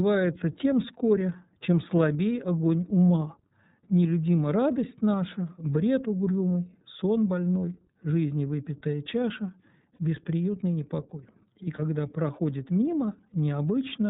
обживается тем скоре, чем слабей огонь ума. Нелюдима радость наша, бред угрюмый, сон больной, жизни выпитая чаша, бесприютный непокой». И когда проходит мимо, необычно,